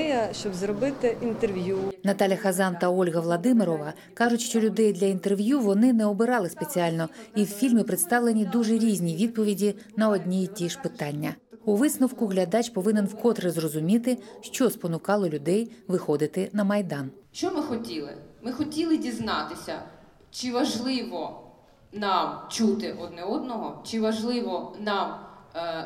щоб зробити інтерв'ю. Наталя Хазан та Ольга Владимирова кажуть, що людей для інтерв'ю вони не обирали спеціально, і в фільмі представлені дуже різні відповіді на одні й ті ж питання. У висновку глядач повинен вкотре зрозуміти, що спонукало людей виходити на майдан. Що ми хотіли? Ми хотіли дізнатися, чи важливо нам чути одне одного, чи важливо нам. Е,